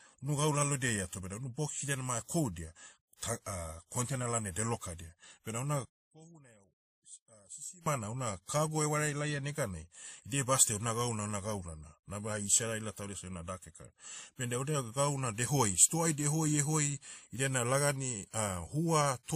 unu gau lalodiai eato beda nu boxidia na ma ekoudia, ta- kontena lalonai de lokadia. Bena una, kohu ne, s- sisima na una cargo evareai laia neganai, idia beh asdi una gau na laona. Nabe hari isaraela taudia seh una daka eka. Benda odea gau na dehoi. Stoai dehoi ehoi, idia na lagani, hua